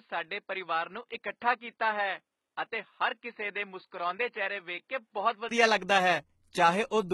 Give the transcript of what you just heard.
ਸਾਡੇ ਪਰਿਵਾਰ ਨੂੰ ਇਕੱਠਾ ਕੀਤਾ ਹੈ ਅਤੇ ਹਰ ਕਿਸੇ ਦੇ ਮੁਸਕਰਾਉਂਦੇ ਚਿਹਰੇ ਵੇਖ ਕੇ ਬਹੁਤ ਵਧੀਆ ਲੱਗਦਾ ਹੈ ਚਾਹੇ ਉਹ